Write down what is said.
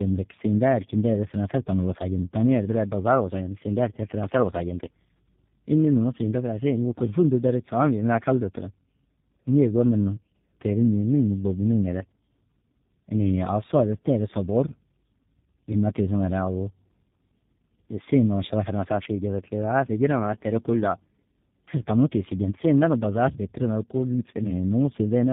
yenirig siindai ercindeere furãse ru taŋu ru wusaa jentig. Tanii yerdireere dazaga ru wusaa yenirig. Sindai yercindu furãse ru wusaa jentig. Înni? Nuŋu siinda furãse ini kôrufur hunduu derig salam yenirigaa kal di tira. Nîye gonir ni teere nêenir ni bôdinirŋare inii au soore tee re soboor ginna tiisiŋare au siin na mašalla farasaa fi jidir kiira a fi jidirŋare teere kôoli au her taŋu tiisi jen. Siin mire na dazaga fi tirŋare kôoli inii nuu siinda ini ai